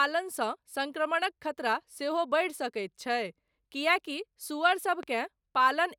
पशुपालनसँ संक्रमणक खतरा सेहो बढ़ि सकैत छै, किएकी सुअरसबकेँ पालन